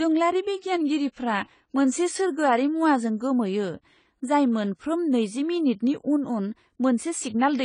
जोंलारि बिगियानगिरिफोरा मोनसे सोरगोआरि मुवाजों गोमोयो, जाय मोनफ्रोम नैजि मिनिटनि उन उन मोनसे सिगनेल